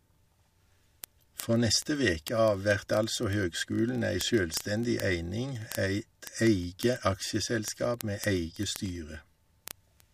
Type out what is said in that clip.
Frå neste veke av vert altså høgskulen ei sjølvstendig eining, eit eige aksjeselskap med eige styre.